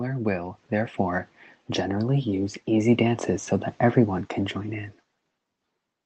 will, therefore, generally use easy dances so that everyone can join in.